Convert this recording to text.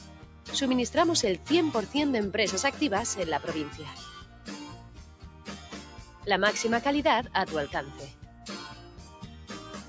Suministramos el 100% de empresas activas en la provincia. La máxima calidad a tu alcance.